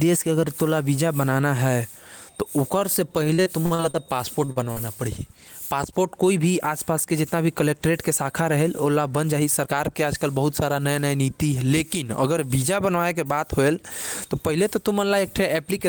पहिले तो तोके पासपोर्ट बनवाना पड़ही कलेक्टरेट शाखा म ओकर बाद तै वीसा बर अप्लाई कर सकत हस। लेकिन पहिले तोके एक ठे एप्लीकेशन